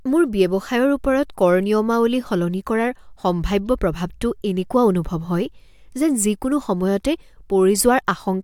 মোৰ ব্যৱসায়ৰ ওপৰত কৰ নিয়মাৱলী সলনি কৰাৰ সম্ভাৱ্য প্ৰভাৱটো এনেকুৱা অনুভৱ হয় যেন যিকোনো সময়তে পৰি যোৱাৰ আশংকাৰ